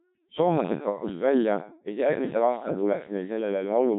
Soomlased pakkusid välja, et järgmisel aastal tuleks neil sellele